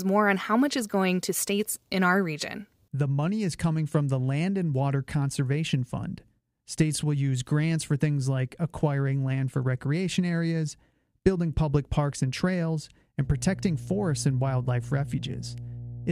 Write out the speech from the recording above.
more on how much is going to states in our region. The money is coming from the Land and Water Conservation Fund. States will use grants for things like acquiring land for recreation areas, building public parks and trails, and protecting forests and wildlife refuges in